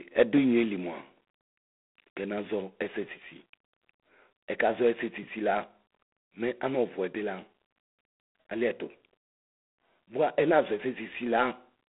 ɛduinyeli nua kɛnaʒɔ ɛsɛ sisi. Ɛkaʒɛsɛ sisi la mɛ anɔvɔɛ bi la aliɛ tu. Bua ɛnaʒɔɛsɛ sisi la.